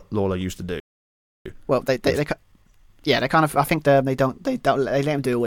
Lawler used to do. Well, they they, they, they yeah, they kind of I think um, they don't they don't they let him do what